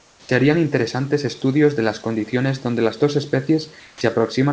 Serían interesantes estudios de las condiciones donde las dos especies se aproximan